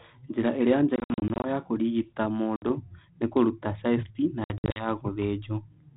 Njĩra ĩrĩa njega mũno ya kũrigita mũndũ nĩ kũruta cyst na njĩra ya gũthĩnjwo.